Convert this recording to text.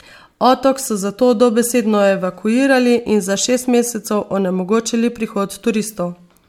Otok so zato dobesedno evakuirali in za šest mesecev onemogočili prihod turistov.